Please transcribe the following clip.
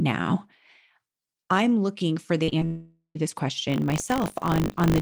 now I'm looking for the this question myself on on the